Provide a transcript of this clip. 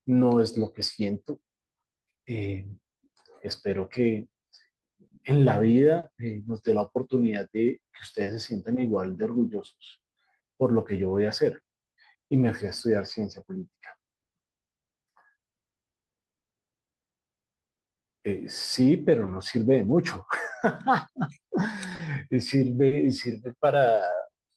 no es lo que siento. Eh, espero que en la vida eh, nos dé la oportunidad de que ustedes se sientan igual de orgullosos por lo que yo voy a hacer. Y me fui a estudiar ciencia política. Eh, sí, pero no sirve de mucho. sirve, sirve para,